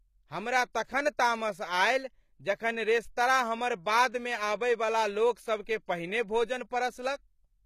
हमरा तखन तामस आएल जखन रेस्तरां हमर बादमे आबयवला लोकसभकेँ पहिने भोजन परसलक।